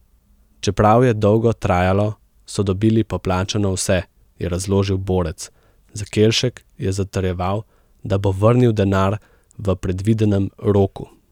Čeprav je dolgo trajalo, so dobili poplačano vse, je razložil Borec: 'Zakelšek je zatrjeval, da bo vrnil denar v predvidenem roku.